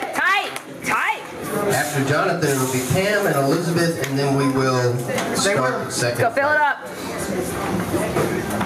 Tight, tight. After Jonathan, it will be Pam and Elizabeth, and then we will start the 2nd go fill it up.